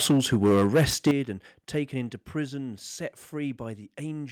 who were arrested and taken into prison, set free by the angel,